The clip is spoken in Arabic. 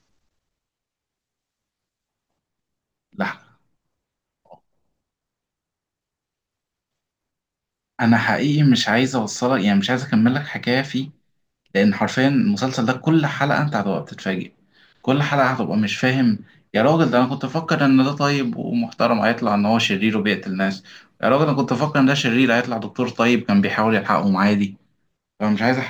لا أنا حقيقي مش عايز أوصلك يعني مش عايز أكمل لك حكاية فيه لان حرفيا المسلسل ده كل حلقه انت هتبقى بتتفاجئ كل حلقه هتبقى مش فاهم يا راجل ده انا كنت افكر ان ده طيب ومحترم هيطلع ان هو شرير وبيقتل ناس يا راجل انا كنت افكر ان ده شرير هيطلع دكتور طيب كان بيحاول يلحقهم عادي فانا مش عايز